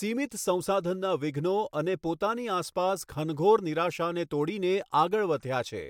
સીમિત સંસાધનનાં વિઘ્નો અને પોતાની આસપાસ ઘનઘોર નિરાશાને તોડીને આગળ વધ્યા છે.